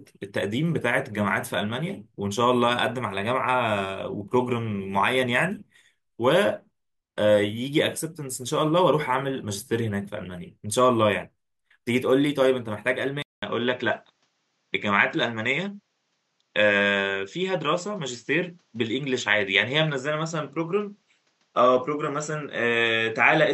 التقديم بتاعة الجامعات في المانيا وان شاء الله اقدم على جامعة وبروجرام معين يعني ويجي اكسبتنس ان شاء الله واروح اعمل ماجستير هناك في المانيا ان شاء الله يعني تيجي تقول لي طيب انت محتاج الماني هقول لك لا الجامعات الالمانيه آه، فيها دراسه ماجستير بالانجلش عادي يعني هي منزله مثلا بروجرام اه بروجرام مثلا آه تعالى